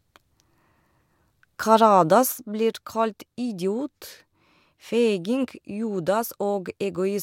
Karadas blir kalt idiot, feiging, judas og egoist